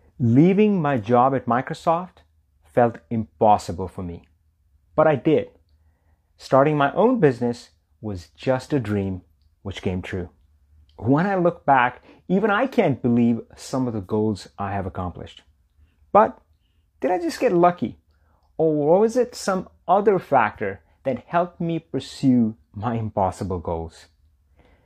Leaving my job at Microsoft felt impossible for me, but I did. Starting my own business was just a dream which came true. When I look back, even I can't believe some of the goals I have accomplished. But did I just get lucky? Or was it some other factor that helped me pursue my impossible goals?